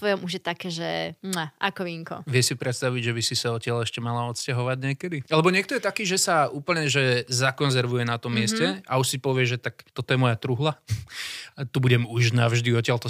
svojom už je také, že mh, ako vínko. Vie si predstaviť, že by si sa odtiaľ ešte mala odsťahovať niekedy? Alebo niekto je taký, že sa úplne že zakonzervuje na tom mm-hmm. mieste a už si povie, že tak toto je moja truhla. tu budem už navždy odtiaľ, to